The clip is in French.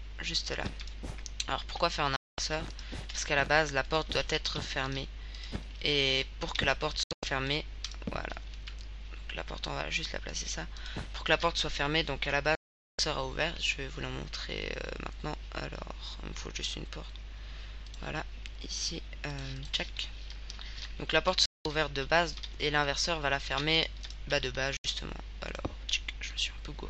juste là. Alors pourquoi faire un inverseur Parce qu'à la base, la porte doit être fermée. Et pour que la porte soit fermée, voilà, la porte, on va juste la placer ça, pour que la porte soit fermée, donc à la base, sera ouverte, je vais vous la montrer euh, maintenant, alors, il me faut juste une porte, voilà, ici, euh, check, donc la porte ouverte de base, et l'inverseur va la fermer, bas de bas, justement, alors, check, je me suis un peu